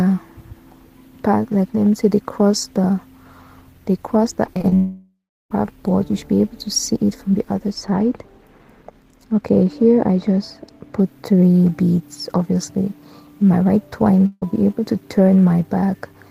are part like let me say they cross the they cross the end craft board you should be able to see it from the other side okay here I just put three beads obviously in my right twine be able to turn my back